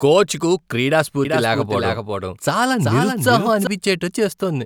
కోచ్కు క్రీడాస్ఫూర్తి లేకపోవడం చాలా నిరుత్సాహం అనిపించేట్టు చేస్తోంది.